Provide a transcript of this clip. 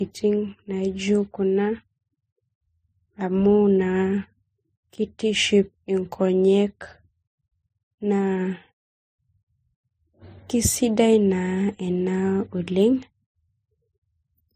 naijio kuna amu naa keitiship inkonyek naa keisidai naa ena oleng